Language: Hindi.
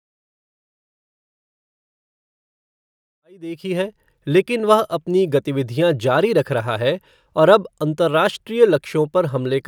कायदा ने हाल ही में अधिकारियों द्वारा एक कार्रवाई देखी है लेकिन वह अपनी गतिविधियाँ जारी रख रहा है और अब अंतर्राष्ट्रीय लक्ष्यों पर हमले